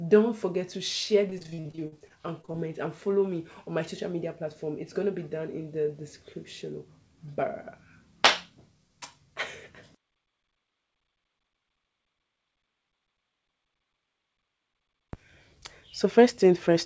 don't forget to share this video and comment and follow me on my social media platform it's gonna be down in the description bar So first thing first